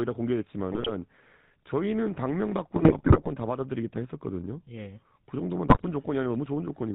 다 공개됐지만은 저희는 당명 바꾸는 거 빼놓고는 다 받아들이겠다 했었거든요. 예. 그 정도면 나쁜 조건이 아니라 너무 좋은 조건이거든요.